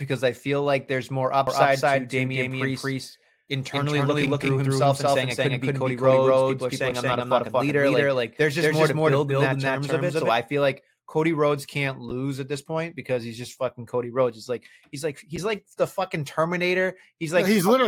because I feel like there's more upside to Damian Priest internally looking through himself and saying, I couldn't be Cody Rhodes. People are saying I'm not a fucking leader. Like there's just more to build in that terms of it. So I feel like Cody Rhodes can't lose at this point because he's just fucking Cody Rhodes. He's like he's like he's like the fucking Terminator. He's like he's literally